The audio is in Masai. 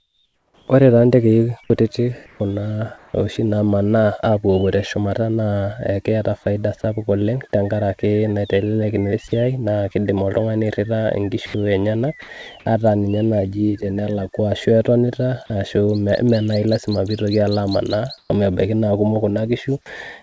Ore taa ntekei kutitik kuna oshi namanaa apuopuo teshumata naa keeta faida sapuk oleng, tenkaraki naitelelek nesiai naa kidim oltung'ani airrita inkishu enyanak, ata ninye naji tenelakwa ashu etonita, ashu menai lasima pitoki amanaa amu ebaiki naa kumok kuna kishu,